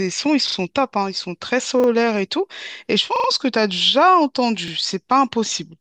sons, ils sont top, hein, ils sont très solaires et tout. Et je pense que tu as déjà entendu, c'est pas impossible.